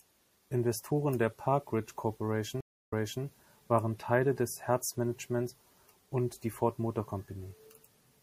Investoren der Park Ridge Corporation waren Teile des Hertz-Managements und die Ford Motor Company.